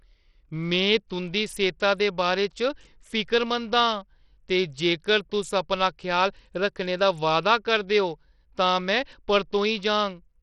में तुंʼदी सेह्ता दे बारे च फिकरमंद आं ते जेकर तुस अपना ख्याल रक्खने दा वायदा करदे ओ तां में परतोई जाङ।